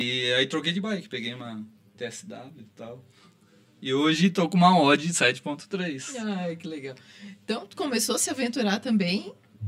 E aí troquei de bike, peguei uma TSW e tal. E hoje tô com uma odd de 7.3. Ai, que legal. Então, tu começou a se aventurar também